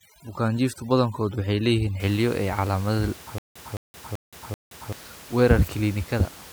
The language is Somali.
Bukaanjiifka badankoodu waxay leeyihiin xilliyo ay (weerar kiliinikada).